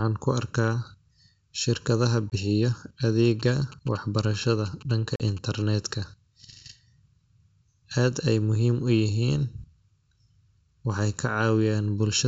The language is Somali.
waxaan kuarkaah shirkadaha bixiyaa adega wax barashada danka intarnetka . Ad ay muhim uyihin , waxaay kacawiyan bulshada